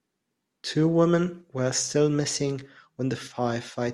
Two women were still missing when the firefighters